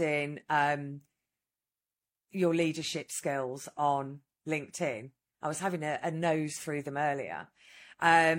um, your leadership skills on LinkedIn. I was having a, a nose through them earlier. Um,